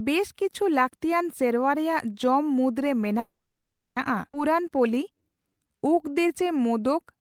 ᱵᱮᱥ ᱠᱤᱪᱷᱩ ᱞᱟᱹᱠᱛᱤᱭᱟᱱ ᱥᱮᱨᱣᱟ ᱨᱮᱭᱟᱜ ᱡᱚᱢ ᱢᱩᱫ ᱨᱮ ᱢᱮᱱᱟᱜ ᱟ ᱯᱩᱨᱟᱱ ᱯᱳᱞᱤ, ᱩᱠᱫᱮᱪᱮ ᱢᱳᱫᱚᱠ